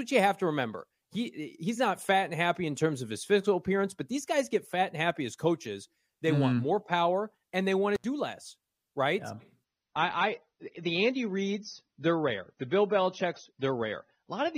what you have to remember. He he's not fat and happy in terms of his physical appearance, but these guys get fat and happy as coaches. They mm. want mm-hmm. more power and they want to do less, right? Yeah. I, I the Andy Reids, they're rare. The Bill Belichick's, they're rare. A lot of